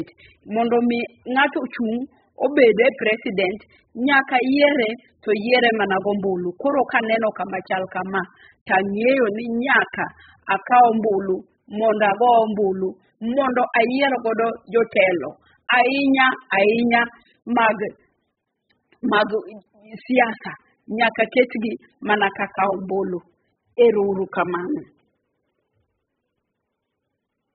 mondo mi ng'ato ochung' obede e president nyaka yiere to yiere mana gombulu. Koro kaneno kama chal kama to ang'eyoni nyaka akaw ombulu mondo ago ombulu mondo ayier godo jotelo ainya ainya mag mag siasa nyaka ketni mana ka kawo ombulu. Ero urukamano.